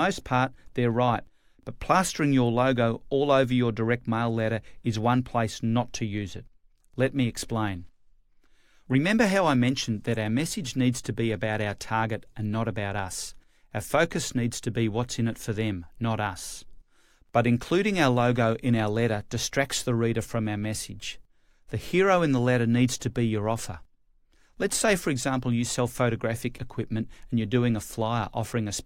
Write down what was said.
most part they're right. But plastering your logo all over your direct mail letter is one place not to use it. Let me explain. Remember how I mentioned that our message needs to be about our target and not about us. Our focus needs to be what's in it for them, not us. But including our logo in our letter distracts the reader from our message. The hero in the letter needs to be your offer. Let's say, for example, you sell photographic equipment and you're doing a flyer offering a